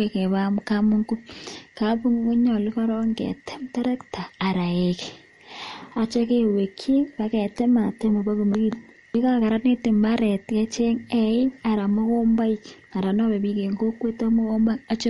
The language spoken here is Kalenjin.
en kabungui konyolu korong ketem terekta anan eik ak kityo keweki ketematem iboko karanit. Ye kakaranit mbaret, kecheng eik anan ko mogomboik, aanan inome biik en kokwet ak mogomboik ak kityo